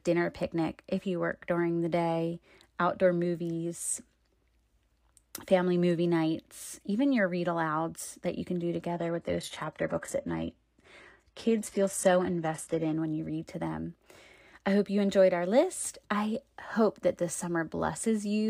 dinner picnic if you work during the day, outdoor movies, family movie nights, even your read alouds that you can do together with those chapter books at night. Kids feel so invested in when you read to them. I hope you enjoyed our list. I hope that this summer blesses